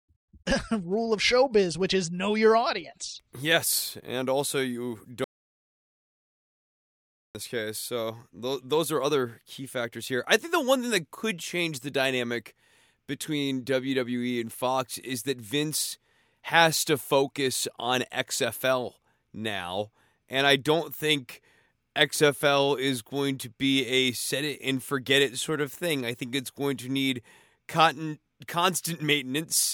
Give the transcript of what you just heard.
rule of showbiz, which is know your audience. Yes, and also you don't this case. So th- those are other key factors here. I think the one thing that could change the dynamic between WWE and Fox is that Vince has to focus on XFL now, and I don't think. XFL is going to be a set it and forget it sort of thing. I think it's going to need cotton, constant maintenance